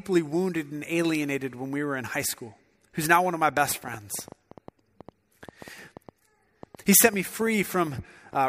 deeply wounded and alienated when we were in high school, who's now one of my best friends. He set me free from uh,